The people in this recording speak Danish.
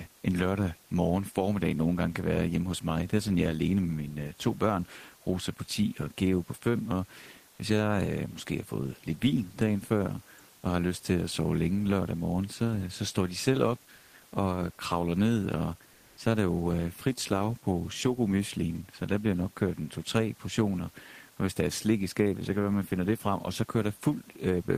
en lørdag morgen formiddag nogle gange kan være hjemme hos mig. Det er sådan, jeg er alene med mine øh, to børn, Rosa på 10 og Geo på 5, og hvis jeg øh, måske har fået lidt vin dagen før, og har lyst til at sove længe lørdag morgen, så, øh, så står de selv op og kravler ned og så er der jo øh, frit slag på chokomyslin, så der bliver nok kørt en 2-3 portioner, og hvis der er slik i skabet, så kan man finde det frem, og så kører der fuld øh,